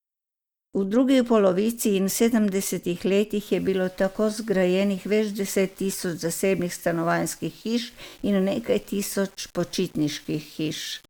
V drugi polovici in v sedemdesetih letih je bilo tako zgrajenih več deset tisoč zasebnih stanovanjskih hiš in nekaj tisoč počitniških hiš.